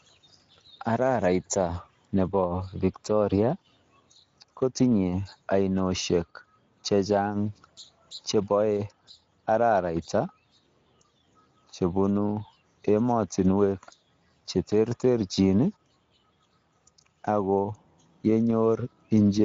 araraita nebo Victoria kotinye ainoshek chechang chebo araraita chebunu emotinwek cheterterchin ak ko yenyor